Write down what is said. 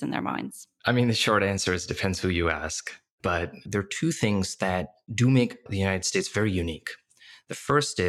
in their minds? I mean, the short answer is depends who you ask. But there are two things that do make the United States very unique. The first